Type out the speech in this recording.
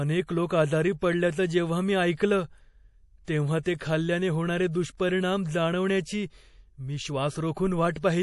अनेक लोक आजारी पडल्याचं जेव्हा मी ऐकलं, तेव्हा ते खाल्ल्याने होणारे दुष्परिणाम जाणवण्याची मी श्वास रोखून वाट पाहिली.